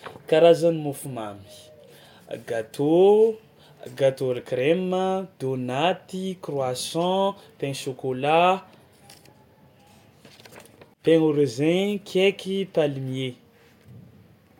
Karazany mofomamy: gâteau gâteau ary crème a, dônaty, croissant, pain chocolat, pain au raisin, cake, palmier.